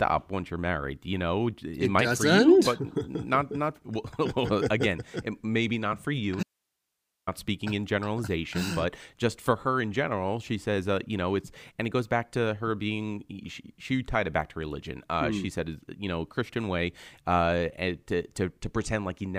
stop once you're married. You know, it, it might doesn't? for you, but." not not well, again, maybe not for you, not not speaking in generalization, but just for her in general. She says, uh, you know, it's and it goes back to her being she, she tied it back to religion. Uh, mm. She said, you know, Christian way uh, to, to to pretend like he